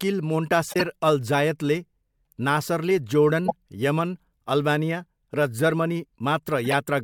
वकिल Montaser Al जायतले नासरले जोर्डन, यमन, अल्बानिया र जर्मनी मात्र यात्रा